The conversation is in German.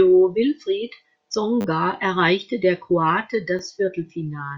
Jo-Wilfried Tsonga erreichte der Kroate das Viertelfinale.